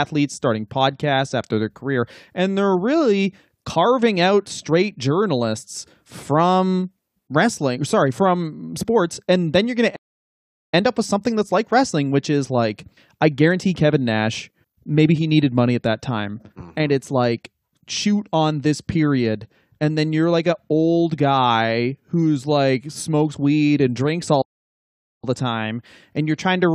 athletes starting podcasts after their career and they're really carving out straight journalists from wrestling, sorry, from sports and then you're going to end up with something that's like wrestling which is like I guarantee Kevin Nash maybe he needed money at that time mm-hmm. and it's like shoot on this period and then you're like an old guy who's like smokes weed and drinks all the time and you're trying to